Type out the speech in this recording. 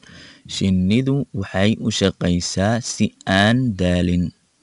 Shinnidu waxay u shaqeysaa si aan daalin.